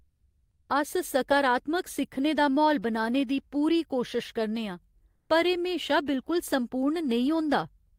अस सकारात्मक सिक्खने दा म्हौल बनाने दी पूरी कोशश करने आं, पर एह् म्हेशा बिल्कुल संपूर्ण नेईं होंदा।